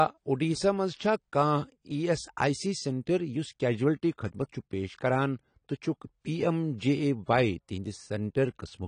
اُڈیٖشہ مَنٛز چھا کانٛہہ E S I C centre یُس کیجوَلٹی خدمت چھُ پیش کران تہٕ چھُکھ P M J A Y تِہنٛدِ سینٹر قٕسمٕک